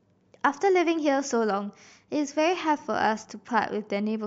after living here so long it is very hard for us to part with the neighbourhood